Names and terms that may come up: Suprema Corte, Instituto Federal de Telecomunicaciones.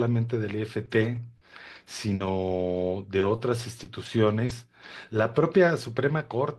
solamente del IFT, sino de otras instituciones. La propia Suprema Corte,